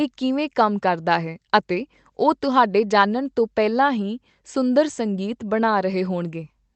ਇਹ ਕਿਵੇਂ ਕੰਮ ਕਰਦਾ ਹੈ, ਅਤੇ ਉਹ ਤੁਹਾਡੇ ਜਾਣਨ ਤੋਂ ਪਹਿਲਾਂ ਹੀ ਸੁੰਦਰ ਸੰਗੀਤ ਬਣਾ ਰਹੇ ਹੋਣਗੇ।